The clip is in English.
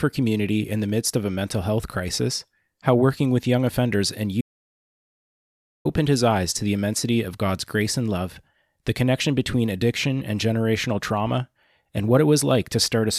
for community in the midst of a mental health crisis, how working with young offenders and youth opened his eyes to the immensity of God's grace and love, the connection between addiction and generational trauma, and what it was like to start a